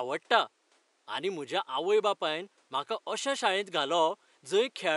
आवडटा आनी म्हज्या आवय बापायन म्हाका अशा शाळेंत घालो जंय